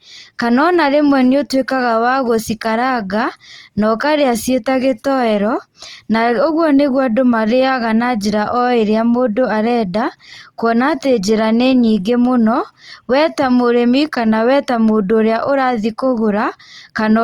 kana ona rĩmwe nĩ ũtuĩkaga wa gũcikaranga na ũkarĩa cia ta gĩtoero. Na ũguo nĩguo mũndũ arĩaga na njĩra o ĩrĩa mũndũ arenda kuona atĩ njĩra nĩ nyingĩ mũno we ta mũrĩmĩ kana mũndũ ũrĩa arathiĩ kũgũra kana